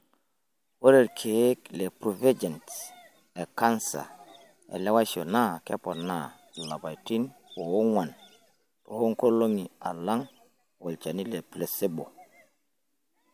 Ore ilkeek le provenge e kansa elewaisho naa keponaa lapaitin oong'wan toonkolong'i alang' olchani le placebo.